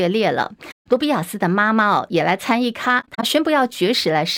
烈了。罗比亚斯的妈妈哦，也来参议咖，她宣布要绝食来声